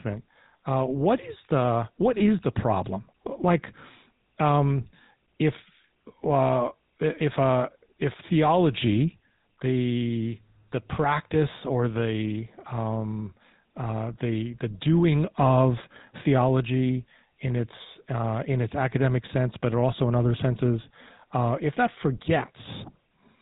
Uh, what is the what is the problem? Like, um, if uh, if uh, if theology, the the practice or the um, uh, the the doing of theology in its uh, in its academic sense, but also in other senses, uh, if that forgets,